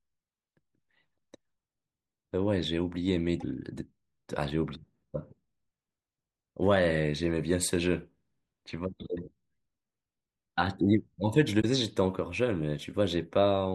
euh, Ouais, j'ai oublié, mais Devils. Ah, j'ai oublié. Ouais, j'aimais bien ce jeu. Tu vois, j'ai- ah, tu- en fait, je le faisais, j'étais encore jeune, mais tu vois, j'ai pas